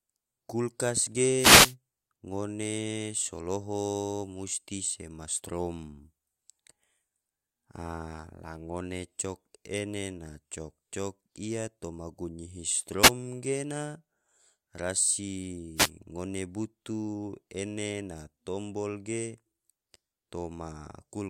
Kulkas ge ngonee solohoo musti sema strom, aa la ngone cok ene na cok-cok iya toma gunyihi strom gena, rasi ngone butuu ene na tombol ge toma